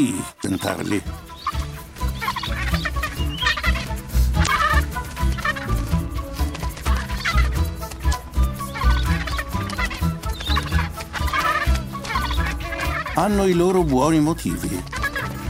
accontentarli. Hanno i loro buoni motivi.